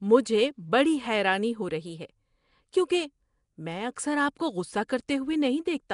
مجھے بڑی حیرانی ہو رہی ہے کیونکہ میں اکثر آپ کو غصہ کرتے ہوئے نہیں دیکھتا